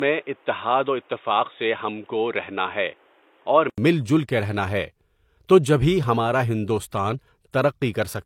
میں اتحاد و اتفاق سے ہم کو رہنا ہے اور مِل جُھل کے رہنا ہے تو جبھی ہمارا ہندوستان ترقی کر